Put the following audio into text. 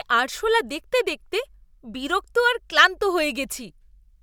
আরশোলা দেখতে দেখতে বিরক্ত আর ক্লান্ত হয়ে গেছি।